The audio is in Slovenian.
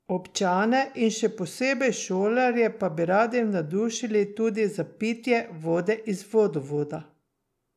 Občane in še posebej šolarje pa bi radi navdušili tudi za pitje vode iz vodovoda.